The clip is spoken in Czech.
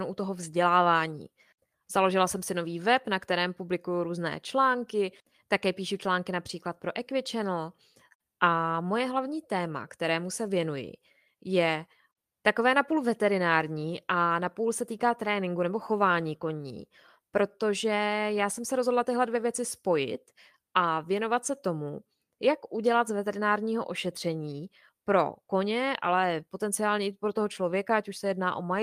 u toho vzdělávání. Založila jsem si nový web, na kterém publikuju různé články, také píšu články například pro Equichannel. A moje hlavní téma, kterému se věnuji, je takové napůl veterinární a napůl se týká tréninku nebo chování koní, protože já jsem se rozhodla tyhle dvě věci spojit a věnovat se tomu, jak udělat z veterinárního ošetření pro koně, ale potenciálně i pro toho člověka, ať už se jedná o